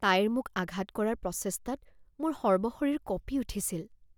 তাইৰ মোক আঘাত কৰাৰ প্ৰচেষ্টাত মোৰ সৰ্বশৰীৰ কঁপি উঠিছিল।